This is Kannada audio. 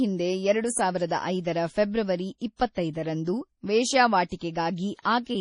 ಹಿಂದೆ ಎರಡು ಸಾವಿರದ ಐದರ ಫೆಬ್ರವರಿ ಇಪ್ಪತ್ತೈದರಂದು, ವೇಶ್ಯಾವಾಟಿಕೆಗಾಗಿ